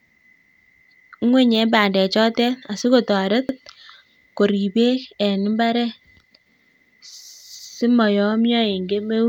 ngwony ing pandek choten sikotoret korib bek. Simoyomyo eng kemeut.